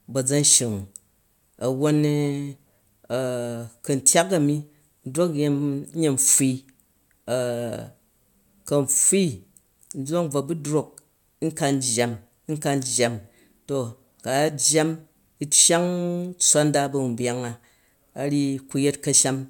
bu a̱za̱nshring a̱wwon kuntyak a̱mi ndrokn yen pfun, ku̱ n pfun, n drok, n bvo bu drok n kan jjam, n kam jjam, ku a jjam u̱ ryyi tssa-nda ba̱wumbayang a, a̱ ryyi ku yet ka̱sham